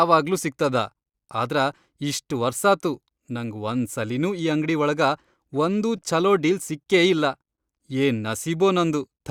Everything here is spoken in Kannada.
ಯಾವಾಗ್ಲೂ ಸಿಗ್ತದ ಆದ್ರ ಇಷ್ಟ್ ವರ್ಸಾತು ನಂಗ್ ವಂದ್ಸಲಿನೂ ಈ ಅಂಗ್ಡೀ ವಳಗ ವಂದೂ ಛಲೋ ಡೀಲ್ ಸಿಕ್ಕೇಯಿಲ್ಲಾ, ಯೇನ್ ನಸೀಬೊ ನಂದು.. ಧತ್.